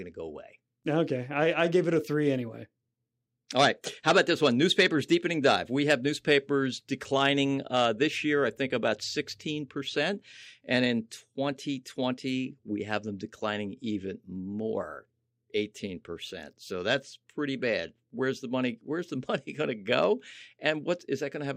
going to go away. Okay. I, I gave it a three anyway. All right. How about this one? Newspapers deepening dive. We have newspapers declining uh, this year, I think about 16%. And in 2020, we have them declining even more, 18%. So that's pretty bad. Where's the money? Where's the money going to go? And what is that going to have